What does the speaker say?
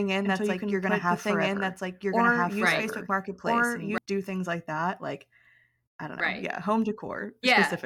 until you can put the thing in that's like you're going to have forever or use right. facebook marketplace and do things like that like i don't know right. yeah home decor yeah. specifically